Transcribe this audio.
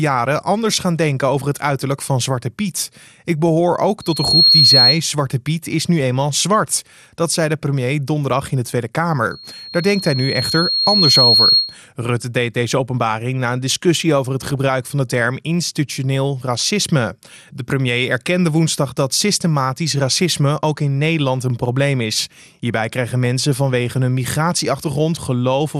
jaren anders gaan denken over het uiterlijk van Zwarte Piet. Ik behoor ook tot de groep die zei: Zwarte Piet is nu eenmaal zwart. Dat zei de premier donderdag in de Tweede Kamer. Daar denkt hij nu echter anders over. Rutte deed deze openbaring na een discussie over het gebruik van de term institutioneel racisme. De premier erkende woensdag dat systematisch racisme ook in Nederland een probleem is. Hierbij krijgen mensen vanwege hun migratieachtergrond, geloof